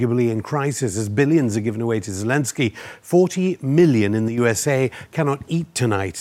arguably in crisis as billions are given away to Zelensky. 40 million in the USA cannot eat tonight